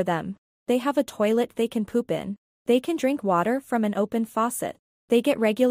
them. They have a toilet they can poop in. They can drink water from an open faucet they get regular